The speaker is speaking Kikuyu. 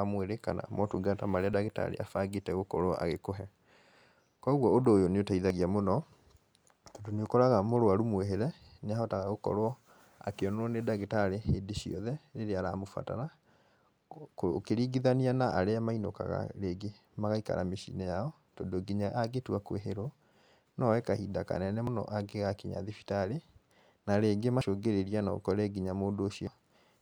mwĩrĩ kana motungata marĩa ndagĩtarĩ abangĩte gũkorwo agĩkũhe. Koguo ũndũ ũyũ nĩ ũteithagia mũno, tondũ nĩ ũkoraga mũrũaru mwĩhĩre nĩ ahotaga gukorwo akĩonwo nĩ ndagĩtarĩ hĩndĩ ciothe rĩrĩa aramũbatara. Ũkĩringithania na arĩa mainũkaga rĩngĩ magaikara mĩciĩ-inĩ yao, tondũ nginya angĩtua kwĩhĩrwo no oe kahinda kanene mũno angĩgakinya thibitarĩ. Na rĩngĩ macũngĩrĩria no ũkore nginya mũndũ ũcio